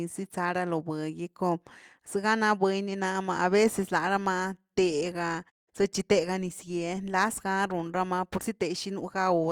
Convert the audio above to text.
ziedza ra lovhë gy comzega na buny ni náma, a veces larama ah, thega, za tchi tega niz gye nlaz ga run rama purzy tega xi nú gaw